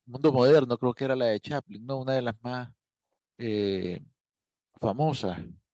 Mundo Moderno, creo que era la de Chaplin, ¿no? Una de las más eh, famosas.